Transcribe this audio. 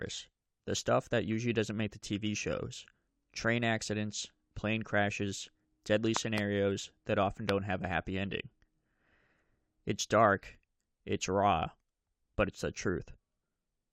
service, the stuff that usually doesn't make the TV shows train accidents, plane crashes, deadly scenarios that often don't have a happy ending. It's dark, it's raw, but it's the truth.